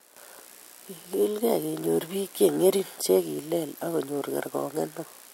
"Kegiligei kenyoru biik che ng'ering che kileel akonyor kergoong'et neoo.